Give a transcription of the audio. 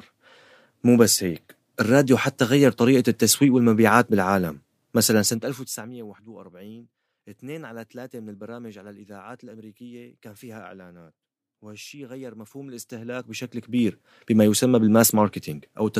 مو بس هيك الراديو حتى غير طريقه التسويق والمبيعات بالعالم مثلا سنه 1941 اثنين على ثلاثة من البرامج على الإذاعات الأمريكية كان فيها إعلانات وهالشي غير مفهوم الاستهلاك بشكل كبير بما يسمى بالماس ماركتينج أو